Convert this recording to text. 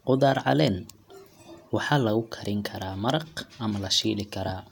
Khudaar caleen waxaa lagu karin karaa maraq ama la shiili karaa.